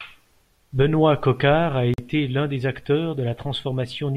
Benoît Coquart a été l'un des acteurs de la transformation